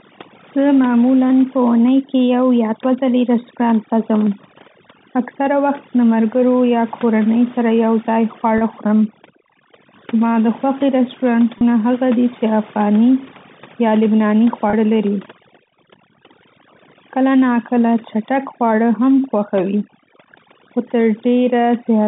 زه معمولا په اوونۍ کې یو یا دوه ځلې رستورانت ته ځم. اکثره وخت له ملګرو یا کورنۍ سره یو ځای خواړه خورم. زما د خوښې رستورانتونه هغه دي چې افغاني یا لبناني خواړه لري. کله ناکله چټک خواړه هم خوښوي، خو تر ډېره